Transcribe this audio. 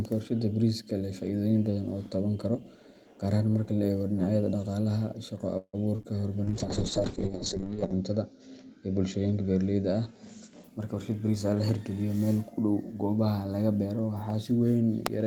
warshad bariiska ayaa leh faa’iidooyin badan oo la taaban karo, gaar ahaan marka la eego dhinacyada dhaqaalaha, shaqo abuurka, horumarinta wax-soo-saarka, iyo xasilloonida cuntada ee bulshooyinka beeraleyda ah. Marka warshad bariis laga hirgeliyo meel u dhow goobaha laga beero, waxa ay si weyn u